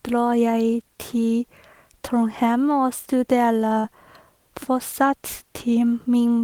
dra jeg til Trondheim og studerer fortsatt til min